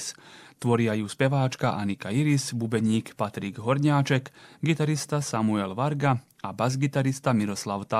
Tvoria ju speváčka Anika Iris, bubeník Patrik Horňáček, gitarista Samuel Varga a basgitarista Miroslav